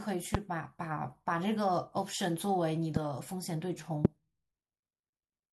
可以去把把把这个 option 作为你的风险对冲。